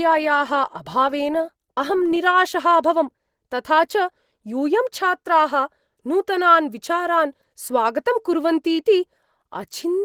प्रतिक्रियायाः अभावेन अहं निराशः अभवं, तथा च यूयं छात्राः नूतनान् विचारान् स्वागतं कुर्वर्न्तीति अचिन्तयम्।